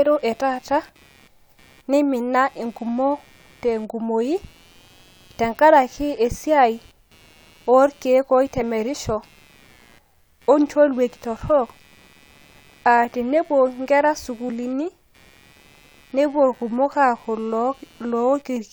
etaata ninima irkumok tenkumoi tenkaraki esiai orkeek oitemerisho, oncholieki torok, aa tenepuo nkera sukuuluni, nepuo irkumok aaku ilook